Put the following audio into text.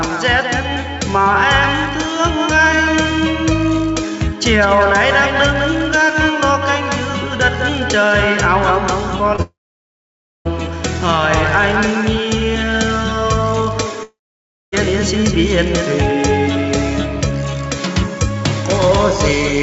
rét mà em thương anh chiều nay đang đứng gác lo canh giữ đất trời áo ấm có hỡi anh yêu chiến sĩ biên thủy có gì